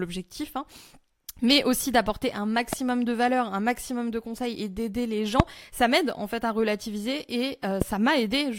l'objectif, hein, mais aussi d'apporter un maximum de valeur, un maximum de conseils et d'aider les gens, ça m'aide en fait à relativiser et euh, ça m'a aidé